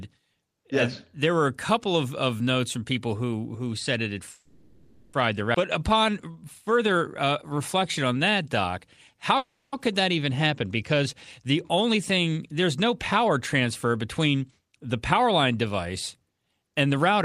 Yes. there were a couple of, of notes from people who, who said it had fried the router. But upon further uh, reflection on that, Doc, how could that even happen? Because the only thing, there's no power transfer between the power line device and the router.